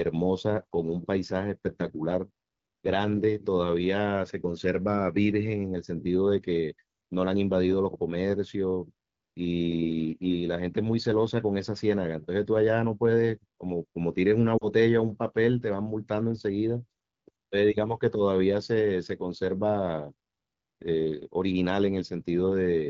hermosa con un paisaje espectacular, grande, todavía se conserva virgen en el sentido de que no la han invadido los comercios y, y la gente es muy celosa con esa ciénaga. Entonces tú allá no puedes, como, como tires una botella o un papel, te van multando enseguida. Entonces digamos que todavía se, se conserva eh, original en el sentido de,